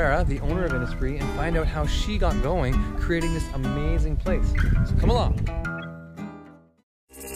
Cabrera, the owner of Innisfree, and find out how she got going creating this amazing place. So come along.